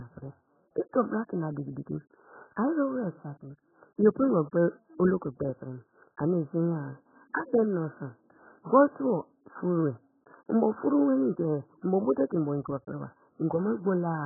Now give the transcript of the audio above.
pri? Ito bra ke ina diki diko, l ru wra saki i opungibo gberi oloko gbe prim ani jenya-a a bem minso gbo tuo furem bo furunweni te mbo botevkebmbo naibo priba ngibo me gbola-a